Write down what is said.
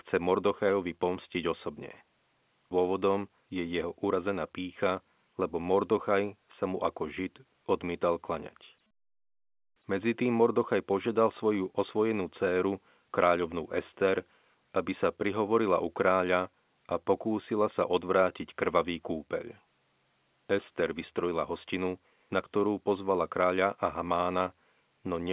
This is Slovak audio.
chce Mordochajovi pomstiť osobne. Dôvodom je jeho urazená pícha, lebo Mordochaj sa mu ako Žid odmítal klaňať. Medzitým Mordochaj požiadal svoju osvojenú céru, kráľovnú Ester, aby sa prihovorila u kráľa a pokúsila sa odvrátiť krvavý kúpeľ. Ester vystrojila hostinu, na ktorú pozvala kráľa a Hamána, no